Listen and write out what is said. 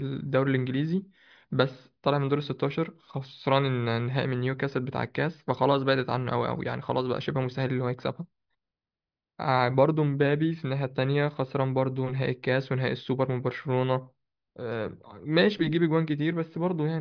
الدوري الانجليزي بس طلع من دور ال 16 خسران الن- النهائي من نيوكاسل بتاع الكاس فخلاص بعدت عنه قوي قوي يعني خلاص بقى شبه مستحيل اللي هو يكسبها آه، برضه مبابي في الناحية التانية خسران برضه نهائي الكاس ونهائي السوبر من برشلونة آه، ماشي بيجيب اجوان كتير بس برضه يعني